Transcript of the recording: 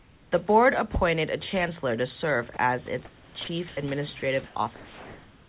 The Board appointed a Chancellor to serve as its chief administrative officer.